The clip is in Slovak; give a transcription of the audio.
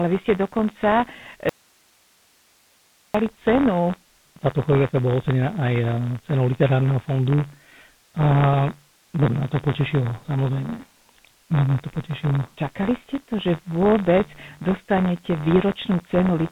vy ste dokonca získali cenu. Táto choreografia bola ocenená aj eh, cenou literárneho fondu a veľmi ma to potešilo, samozrejme. Veľmi to potešilo. Čakali ste to, že vôbec dostanete výročnú cenu